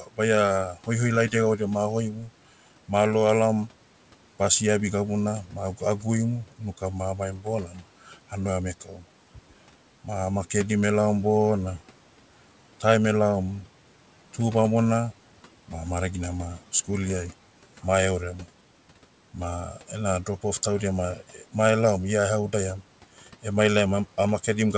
baia, hoihoi laidia gaudia ma ahoimu, ma alou alaom, basi abi gabuna, ma ag- aguimu, unuka ma amaim bona ma, hanua ame kaum. Ma amakedim elaom bona, taem elaom, tu bamona, ma maragina ma, skuliai, ma eoremu. Ma ena drop off taudia ma, e- ma elaom ia eha udaiam, emailaiam am- amakedi